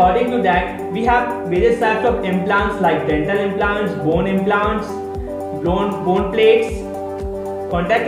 according to that we have various types of implants like dental implants, bone implants, bone, bone plates, contact